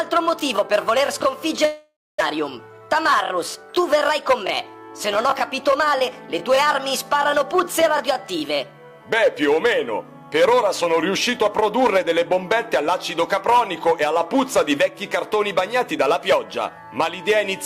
altro motivo per voler sconfiggere Rosarium. Tamarrus, tu verrai con me. Se non ho capito male, le tue armi sparano puzze radioattive. Beh, più o meno. Per ora sono riuscito a produrre delle bombette all'acido capronico e alla puzza di vecchi cartoni bagnati dalla pioggia, ma l'idea